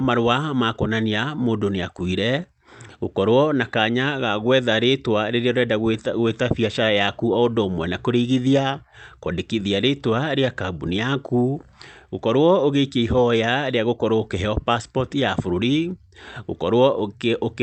marũa ma kuonania mũndũ nĩakuire, gũkorwo na kanya ga gwetha rĩtwa rĩrĩa ũrenda gwĩta biacara yaku ũndũ ũmwe na kũrĩigithia, kwandĩkithia rĩtwa rĩa kamboni yaku, gũkorwo ũgĩikia ihoya rĩa gũkorwo ũkĩheyo passport yaku ya bũrũri, gũkorwo